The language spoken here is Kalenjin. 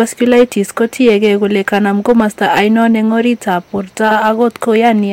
vasculitis ko tiyekeey kole kanam komosta ainon eng' oritab borto ak kot ko yaa nia.